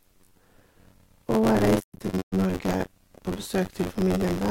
Og jeg reiser til Nord-Norge på besøk til familien der.